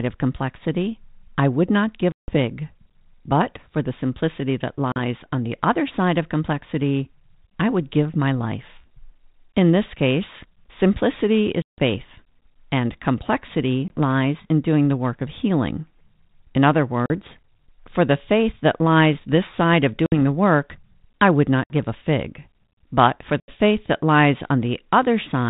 of complexity, I would not give fig. But for the simplicity that lies on the other side of complexity, I would give my life. In this case, simplicity is faith, and complexity lies in doing the work of healing. In other words, for the faith that lies this side of doing the work, I would not give a fig. But for the faith that lies on the other side